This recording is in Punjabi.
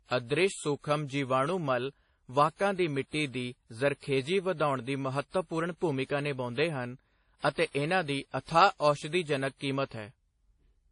ਅਦ੍ਰਿਸ਼ ਸੂਖਮ ਜੀਵਾਣੂ ਮਲ ਵਾਹਕਾਂ ਦੀ ਮਿੱਟੀ ਦੀ ਜ਼ਰਖੇਜੀ ਵਧਾਉਣ ਦੀ ਮਹੱਤਵਪੂਰਣ ਭੂਮਿਕਾ ਨਿਭਾਉਂਦੇ ਹਨ ਅਤੇ ਇਨ੍ਹਾਂ ਦੀ ਅਥਾਹ ਔਸ਼ਧੀਜਨਕ ਕੀਮਤ ਹੈ।